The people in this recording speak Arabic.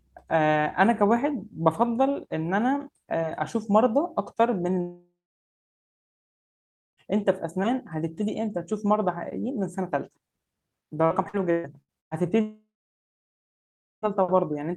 آه انا كواحد بفضل ان انا آه اشوف مرضى اكتر من ان انت في اسنان هتبتدي امتى تشوف مرضى حقيقيين من سنه ثالثه ده رقم حلو جدا هتبتدي ثالثه برضه يعني